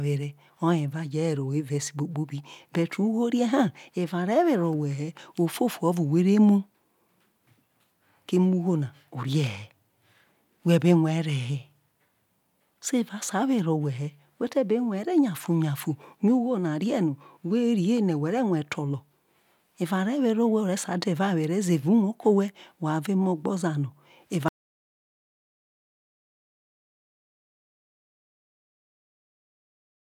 oye era je̱ wene owhe eno esi kpokpo bi but ugho rie̱ ha era rewere owhe ofu ofu oro whe re mu keme ugho na orie he̱ whe̱ be rue rehe so era sai were owhe he̱ whe̱ te̱ were owhe he̱ whe te be nwe̱ re yanfu yanfu ugho na rie no whe̱ ri ene we̱ re̱ nwe tolo era re were owhe whe̱ whe̱ sai de̱ erawere ze uwo ke̱ owhe̱ wha ro̱ emo̱ gbe oza na era